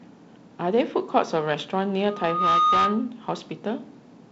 are there food courts or restaurants near Thye Hua Kwan Hospital